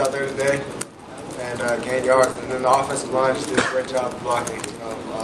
out there today and uh, gained yards. And then the offensive line just did a great job of blocking. You know,